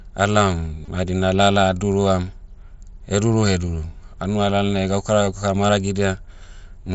alaom, madi na lala aduruam, heduru heduru. Hanua lalnai gaukara gauka maragidia, nu